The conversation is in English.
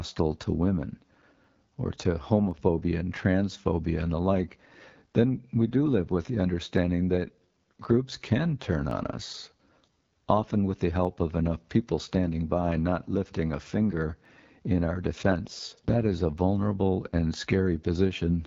hostile to women, or to homophobia and transphobia and the like, then we do live with the understanding that groups can turn on us, often with the help of enough people standing by, not lifting a finger in our defense. That is a vulnerable and scary position